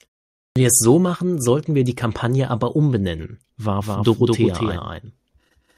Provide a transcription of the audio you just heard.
wir es so machen, sollten wir die Kampagne aber umbenennen, warf Dorothea ein.